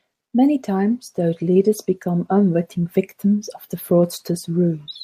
Many times, those leaders become unwitting victims of the fraudster's ruse.